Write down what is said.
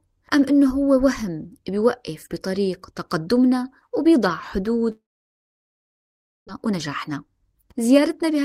أم إنه هو وهم بيوقف بطريق تقدمنا وبيضع حدود ونجاحنا زيارتنا